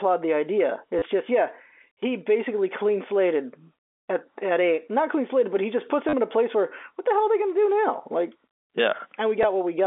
applaud the idea. It's just, yeah, he basically clean slated at at a not clean slated, but he just puts him in a place where what the hell are they gonna do now? Like, yeah, and we got what we